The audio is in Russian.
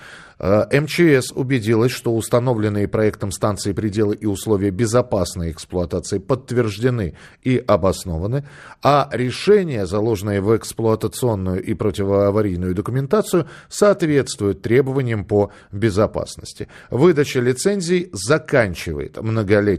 Э, МЧС убедилась, что установленные проектом станции пределы и условия безопасной эксплуатации подтверждены и обоснованы, а решения, заложенные в эксплуатационную и противоаварийную документацию, соответствуют требованиям по безопасности. Выдача лицензий заканчивает многолетнюю